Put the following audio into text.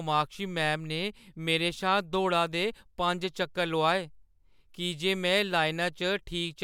Kamakshi ma'am ने मेरे शा दौड़ा दे पंज चक्कर लोआए की जे में लाइना च ठीक